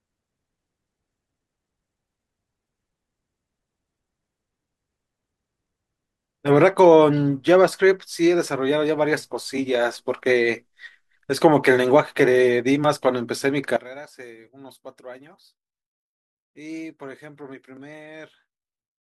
La verdad con JavaScript sí he desarrollado ya varias cosillas porque es como que el lenguaje que le di más cuando empecé mi carrera hace unos cuatro años. Y por ejemplo, mi primer,